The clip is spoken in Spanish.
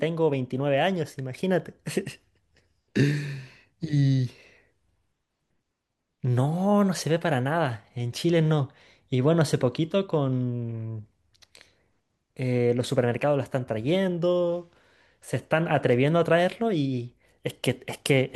tengo 29 años, imagínate. Y no, no se ve para nada. En Chile no. Y bueno, hace poquito con eh, los supermercados lo están trayendo, se están atreviendo a traerlo y es que es que